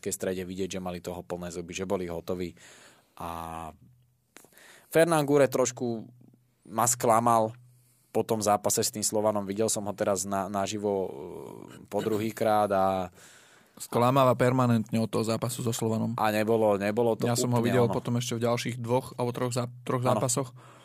strede vidieť, že mali toho plné zuby, že boli hotoví. A Fernán Gure trošku ma sklamal po tom zápase s tým Slovanom. Videl som ho teraz na, naživo eh, po druhýkrát a Sklamáva permanentne od toho zápasu so Slovanom. A nebolo, nebolo to Ja som ho videl ono. potom ešte v ďalších dvoch alebo troch, zá, troch zápasoch